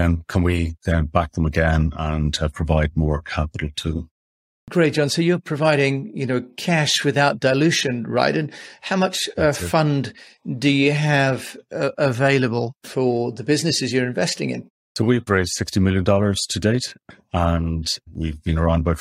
then can we then back them again and uh, provide more capital to them? Great, John. So you're providing, you know, cash without dilution, right? And how much uh, fund do you have uh, available for the businesses you're investing in? So we've raised sixty million dollars to date, and we've been around about